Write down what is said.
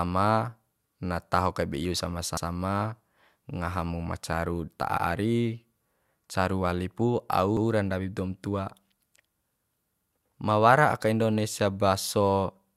sama na taho kaib iu sama sama ngaha mu ma caru ta ari caru wali pu au ra ndawip doum ma wara aka indonesia baso